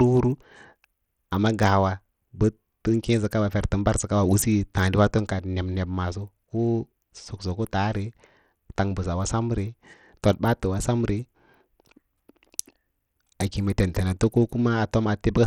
hur amma ngawa u tən tomsiyo ferꞌusu tǎǎdiwa nto ən kad nebneb ko suksoko taare tang mbəsa too baatəwa san ra a kem ten tena ko koma a fom ate bə